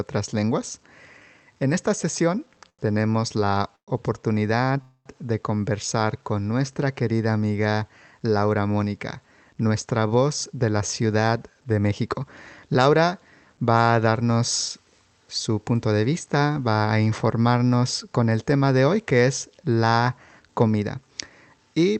otras lenguas. En esta sesión tenemos la oportunidad de conversar con nuestra querida amiga Laura Mónica, nuestra voz de la Ciudad de México. Laura va a darnos su punto de vista va a informarnos con el tema de hoy que es la comida. Y